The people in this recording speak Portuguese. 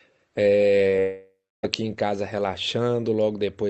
É, aqui em casa relaxando, logo depois